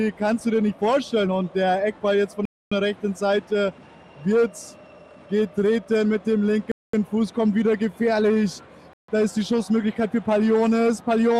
die kannst du dir nicht vorstellen. Und der Eckball jetzt von der rechten Seite wird getreten mit dem linken Fuß, kommt wieder gefährlich. Da ist die Schussmöglichkeit für Paliones. Paliones,